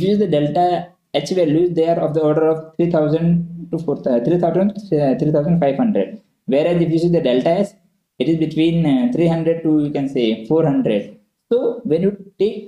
you use the delta h values they are of the order of 3000 to uh, 3500 uh, whereas if you use the delta s it is between uh, 300 to you can say 400 so when you take